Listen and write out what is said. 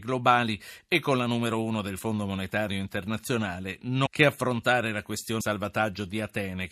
globali e con la numero uno del Fondo Monetario Internazionale non che affrontare la questione salvataggio di Atene